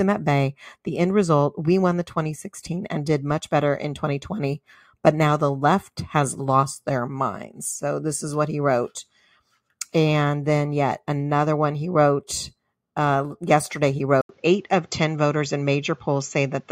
them at bay. The end result, we won the 2016 and did much better in 2020. But now the left has lost their minds. So this is what he wrote and then yet another one he wrote uh, yesterday. He wrote eight of ten voters in major polls say that the